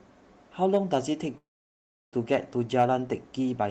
How Long Does IT Take to get to Jalan Teck Kee By